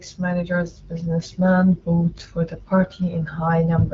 managers, businessman vote for the party in high numbers.